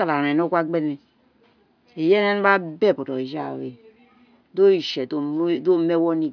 da ren ni ọgua, eyi ẹnẹ nọ gba bẹ bojọ ghawé di oritse dio mu ewọ ni